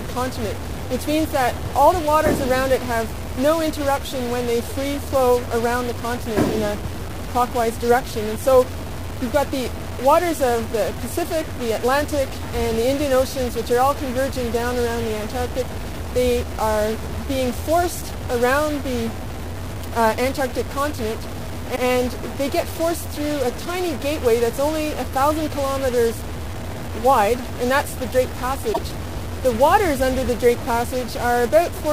continent, which means that all the waters around it have no interruption when they free flow around the continent in a clockwise direction. And so you've got the waters of the Pacific, the Atlantic, and the Indian Oceans, which are all converging down around the Antarctic. They are being forced around the uh, Antarctic continent, and they get forced through a tiny gateway that's only a thousand kilometers wide, and that's the Drake Passage. The waters under the Drake Passage are about four